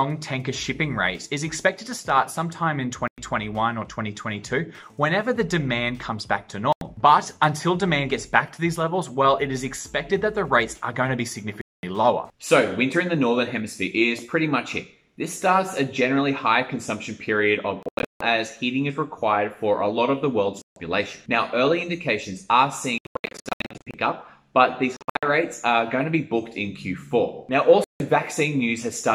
tanker shipping rates is expected to start sometime in 2021 or 2022, whenever the demand comes back to normal. But until demand gets back to these levels, well, it is expected that the rates are going to be significantly lower. So, winter in the Northern Hemisphere is pretty much it. This starts a generally high consumption period of oil as heating is required for a lot of the world's population. Now, early indications are seeing rates starting to pick up but these high rates are going to be booked in Q4. Now, also, vaccine news has started